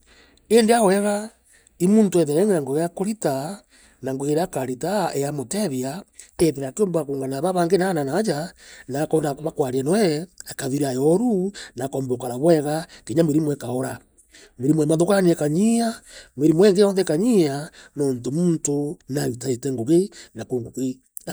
Iindi a wega. I muuntu eethire ena ngugi akurita, na ngui ira akarita, yaamutethia, eethire akiumbaa kuungana na baa baangi naa na naaja na akona antu ba kwaria noe. akathira ioru, na akomba ukara bwega kinya mirimo ikaoora. Mirimo e mathuganio ikanyiia, mirimo iingi yoonthe ikanyia, nontu muuntu naaritite ngugi na